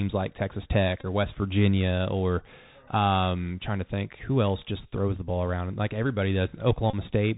like Texas Tech or West Virginia or um, trying to think who else just throws the ball around like everybody does. Oklahoma State,